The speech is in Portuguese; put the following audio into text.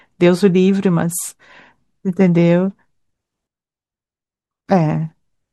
Deus o livre, mas, entendeu? É,